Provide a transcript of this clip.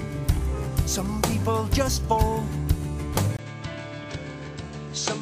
Some people just fall. Some